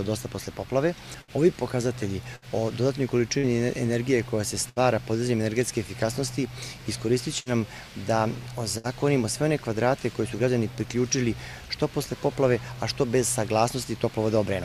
dosta posle poplave. Ovi pokazatelji o dodatnoj količini energije koja se stvara podizanjem energetske efikasnosti iskoristit će nam da ozakonimo sve one kvadrate koje su građani priključili što posle poplave, a što bez saglasnosti toplovoda